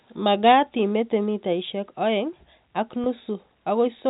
Magat imete mitaishek aeng ak nusu agoi